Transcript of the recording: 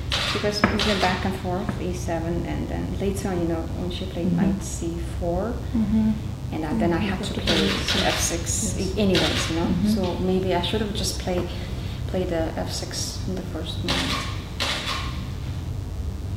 she was moving back and forth e7 and then later on you know when she played mm -hmm. knight c4 mm -hmm. and I, then i had to play f6 yes. anyways you know mm -hmm. so maybe i should have just played played the f6 in the first moment